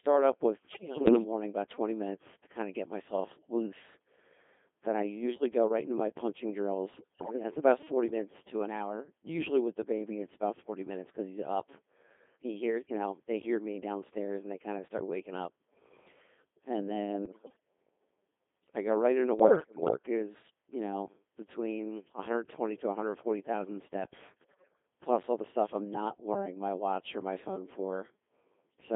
start up with qigong in the morning, about 20 minutes to kind of get myself loose. Then I usually go right into my punching drills, and that's about 40 minutes to an hour. Usually with the baby, it's about 40 minutes because he's up. He hears, you know, they hear me downstairs and they kind of start waking up. And then I go right into work, and work is, you know, between 120 to 140,000 steps, plus all the stuff I'm not wearing my watch or my phone for. So